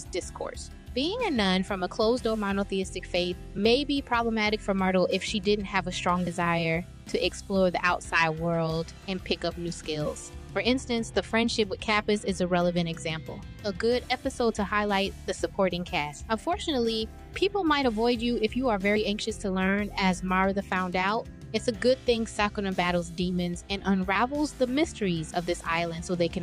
discourse. Being a nun from a closed door monotheistic faith may be problematic for Myrtle if she didn't have a strong desire to explore the outside world and pick up new skills. For instance, the friendship with Kappas is a relevant example. A good episode to highlight the supporting cast. Unfortunately, people might avoid you if you are very anxious to learn, as Mara found out, it's a good thing Sakuna battles demons and unravels the mysteries of this island so they can